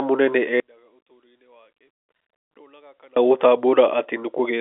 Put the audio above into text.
mũnene eendaga ũtũũro-inĩ wake, ndonaga kana gũtambũra atĩ nĩ kũgĩa